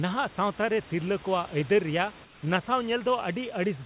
ᱱᱟᱦᱟᱜ ᱥᱟᱶᱛᱟᱨᱮ ᱛᱤᱨᱞᱟᱹ ᱠᱚᱣᱟᱜ ᱟᱹᱭᱫᱟᱹᱨ ᱨᱮᱭᱟᱜ ᱱᱟᱥᱟᱣ ᱧᱮᱞᱫᱚ ᱟᱹᱰᱤ ᱟᱹᱲᱤᱥ